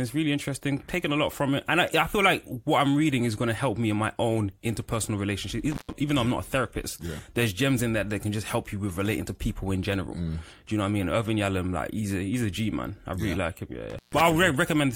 It's really interesting, taking a lot from it, and I, I feel like what I'm reading is going to help me in my own interpersonal relationship. Even even though I'm not a therapist, yeah. there's gems in that that can just help you with relating to people in general. Mm. Do you know what I mean? Irvin Yalom, like he's a he's a G man. I really yeah. like him. Yeah, yeah. I would recommend this